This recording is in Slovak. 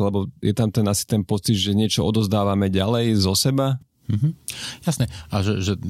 lebo je tam ten asi ten pocit, že niečo odozdávame ďalej zo seba. Mm-hmm. Jasné. A že, že